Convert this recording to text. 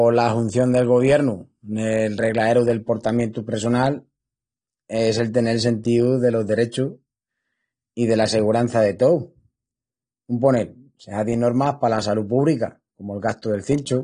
pos la hunción del goviernu nel reglaeru del portamientu pressonal es el tenel sentíu delos derechus i dela segurança de tous. Un ponel, se hazin normas pala salú púbrica, comu'l gastu del cinchu